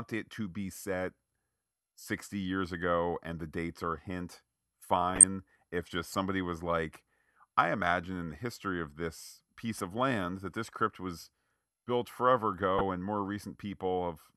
it to be set 60 years ago and the dates are a hint, fine. If just somebody was like, I imagine in the history of this piece of land that this crypt was built forever ago and more recent people have